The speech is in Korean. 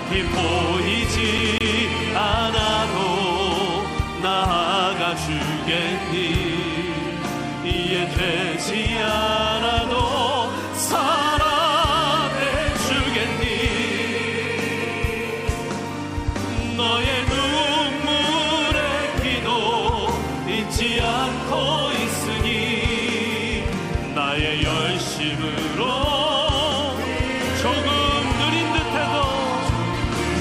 보이지 않아도 나아가 주겠니 이해 되지 않아도 사